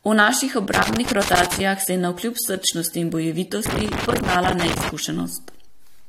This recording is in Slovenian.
"V naših obrambnih rotacijah se je navkljub srčnosti in bojevitosti poznala neizkušenost.